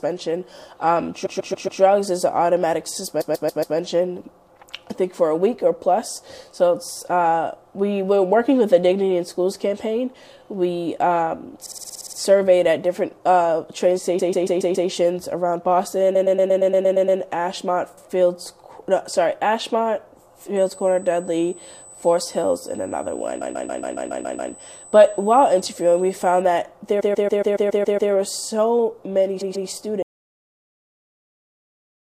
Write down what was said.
suspension, um, drugs is an automatic suspension. I think for a week or plus. So it's uh, we were working with the Dignity in Schools campaign. We um, surveyed at different uh, train stations around Boston, Ashmont, Fields, no, sorry, Ashmont, Fields Corner, Dudley, Forest Hills, and another one. But while interviewing, we found that there were so many students